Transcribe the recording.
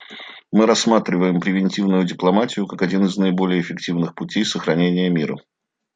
Мы рассматриваем превентивную дипломатию как один из наиболее эффективных путей сохранения мира.